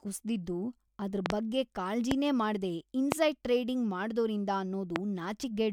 ಕುಸ್ದಿದ್ದು ಅದ್ರ್‌ ಬಗ್ಗೆ ಕಾಳ್ಜಿನೇ ಮಾಡ್ದೇ ಇನ್ಸೈಡ್‌ ಟ್ರೇಡಿಂಗ್ ಮಾಡ್ದೋರಿಂದ ಅನ್ನೋದು ನಾಚಿಕ್ಗೇಡು.